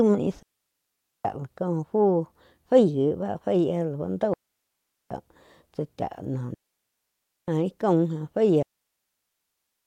múo íh chá la có fu faig gi ba fai áh lau dau oh chá óh íh caum joh faí joh